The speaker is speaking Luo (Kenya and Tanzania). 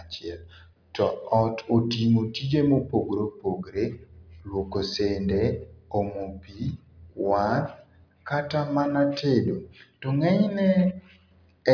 achiel, to ot oting'o tije mopogre opogre ,luoko sende, omo pii, kwath kata mana tedo. To ng'enyne